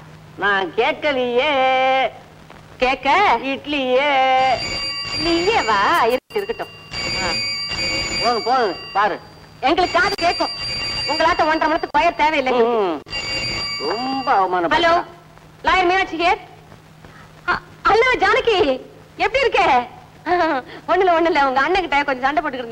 நான் கேட்கலையே கேட்க இட்லியே இட்லியே வா இருக்கட்டும் போங்க போங்க பாரு எங்களுக்கு காது கேட்கும் உங்களாட்ட ஒன்றரை மணத்துக்கு பயர் தேவையில்லை ரொம்ப அவமானம் hello lawyer Meenakshi okay hello Janaki எப்படி இருக்க இல்ல ஒண்ணு இல்ல உங்க அண்ணன் கிட்ட கொஞ்சம் சண்டை போட்டுக்கிட்டு